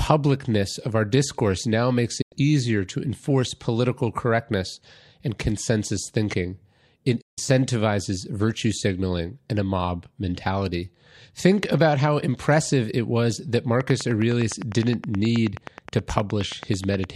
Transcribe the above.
publicness of our discourse now makes easier to enforce political correctness and consensus thinking it incentivizes virtue signaling and a mob mentality. Think about how impressive it was that Marcus Aurelius didn't need to publish his